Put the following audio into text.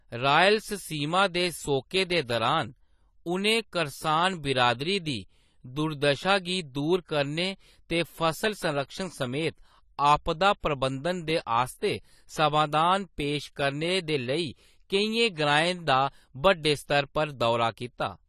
रालयसीमा दे सोके दे दुरान, उʼनें करसान बिरादरी दी दुर्दशा गी दूर करने ते फसल संरक्षण समेत आपदा प्रबंधन दे आस्तै समाधान पेश करने दे लेई केइयें ग्राएं दा बड्डे स्तर पर दौरा कीता।